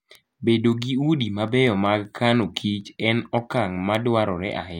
Bedo gi udi mabeyo mag kano Kich en okang' madwarore ahinya.